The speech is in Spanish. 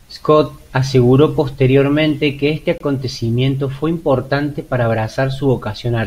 Scott aseguró posteriormente que este acontecimiento fue importante para abrazar su vocación